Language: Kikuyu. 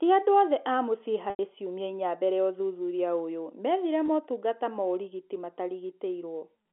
Ti andũ othe a mũciĩ harĩ ciumia inya mbele ya ũthuthuria ũyũ methire motungata ma ũrigiti matarigitirwo